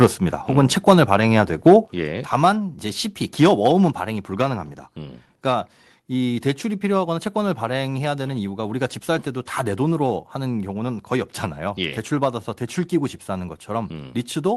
그렇습니다. 음. 혹은 음. 채권을 발행해야 되고 예. 다만 이제 CP 기업 어음은 발행이 불가능합니다. 음. 그러니까 이 대출이 필요하거나 채권을 발행해야 되는 이유가 우리가 집 살 때도 다 내 돈으로 하는 경우는 거의 없잖아요. 예. 대출 받아서 대출 끼고 집 사는 것처럼 음. 리츠도